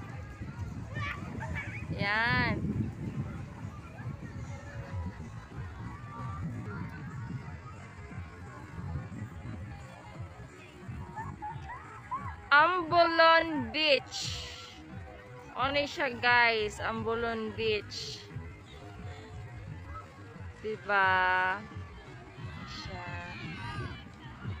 Yan. Ambolon Beach. Oni ano siya guys, Ambolon Beach. Diba? ba? Siya.